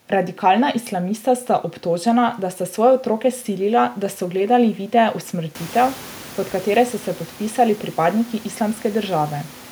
Radikalna islamista sta obtožena, da sta svoje otroke silila, da so gledali videe usmrtitev, pod katere so se podpisali pripadniki Islamske države.